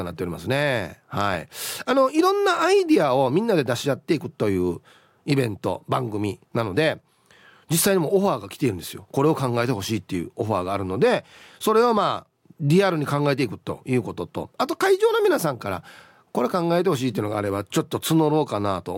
になっておりますねはいあのいろんなアイディアをみんなで出し合っていくというイベント番組なので実際にもオファーが来ているんですよこれを考えてほしいっていうオファーがあるのでそれをまあリアルに考えていくということとあと会場の皆さんからこれ考えてほしいというのがあればちょっと募ろうかなと